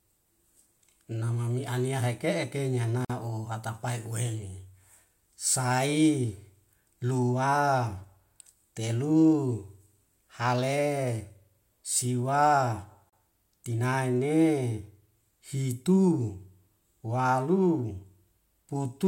nama mi anea heke, hekenya nau hatapai uweini. Sai, lua, telu, hale, siwa, tinaine, hitu, walu, putu,